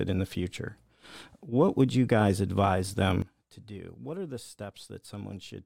it in the future, what would you guys advise them to do? What are the steps that someone should